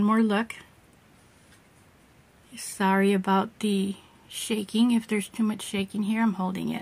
more look. Sorry about the shaking. If there's too much shaking here, I'm holding it.